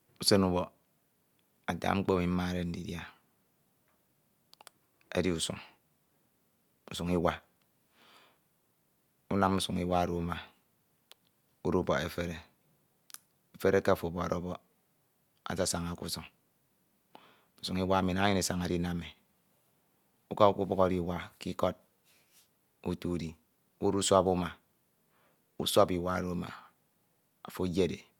Usen ubok ata mkpo emi made ndidia edi usuñ usuñ iwa unam usuñ Oro uma udubọk efehe efere eke afo ọbọkde bọk asasaña ma e uka ukebukhọde iwa k'ikọd utu udi udusọbọ uma usọba iwa oro uma afo eyed e